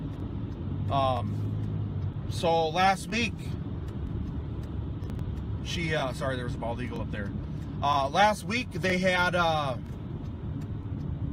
Um, so last week, she, uh, sorry, there was a bald eagle up there. Uh, last week they had, uh,